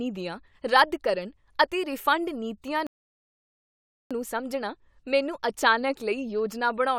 ਦੀਆਂ ਰੱਦ ਕਰਨ ਅਤੇ ਰਿਫੰਡ ਨੀਤੀਆਂ ਨੂੰ ਸਮਝਣਾ ਮੈਨੂੰ ਅਚਾਨਕ ਲਈ ਯੋਜਨਾ ਬਣਾਉਣ